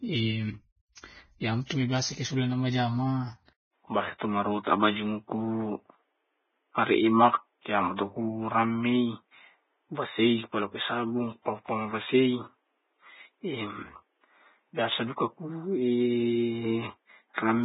yamtu mebasse la kujama mane tu marotak bajuku, areemak yamtu kurammei, pasei pare kei sabung basei biasa dukaku